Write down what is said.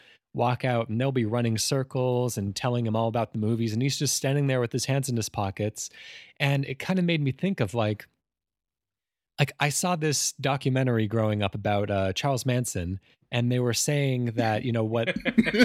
walk out and they'll be running circles and telling him all about the movies. And he's just standing there with his hands in his pockets. And it kind of made me think of like, like I saw this documentary growing up about uh, Charles Manson, and they were saying that you know what